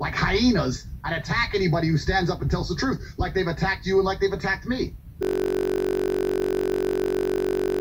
like hyenas and attack anybody who stands up and tells the truth, like they've attacked you and like they've attacked me. The